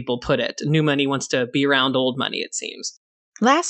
people put it. New money wants to be around old money, it seems.